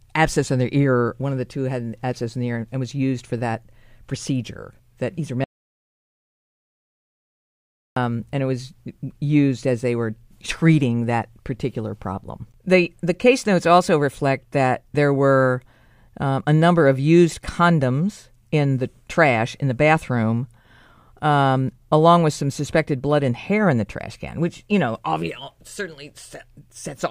abscess in their ear. One of the two had an abscess in the ear and was used for that procedure. That these are medical um, and it was used as they were treating that particular problem. The the case notes also reflect that there were uh, a number of used condoms in the trash in the bathroom, um, along with some suspected blood and hair in the trash can, which you know obviously certainly set, sets